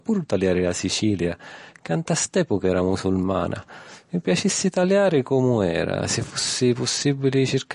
puru taliari la Sicilia ca nta st'èpuca era musulmana. Mi piacissi taliari comu era. Si fussi pussìbili circari